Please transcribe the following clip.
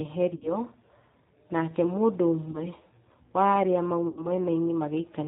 nĩeherio, nake mũndũ ũmwe wa arĩa mauma mwena-inĩ magĩikanĩria